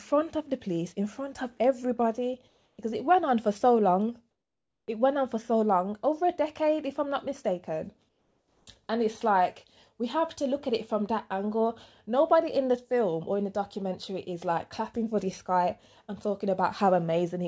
front of the police, in front of everybody, because it went on for so long. It went on for so long, over a decade, if I'm not mistaken. And it's like, we have to look at it from that angle. Nobody in the film or in the documentary is like clapping for this guy and talking about how amazing he